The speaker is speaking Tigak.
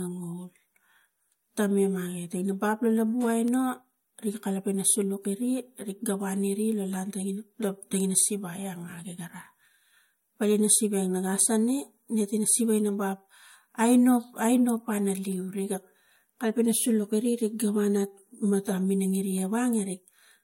ngangavul tame marketing la baplo lavu aino ri ga kalapang ina suruk iri rika vaniri lo lantai lo tangina siva ai ri wa iwara palina na siva enga gasange netina siva ina bap, ainop ainop panareu kalapang ina suruk iri rik gavana mata minang ewang erik